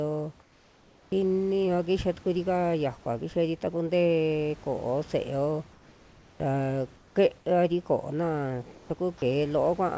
xiiyo kinivaa kixa tukurika, yakua kixari taku ntee ko'o se'eo ra keevari ko'ona, taku ke'e loo kuao